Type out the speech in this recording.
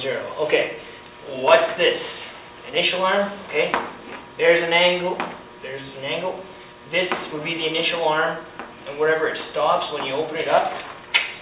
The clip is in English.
0. Okay, what's this? Initial arm, okay, there's an angle, there's an angle. This would be the initial arm and wherever it stops when you open it up,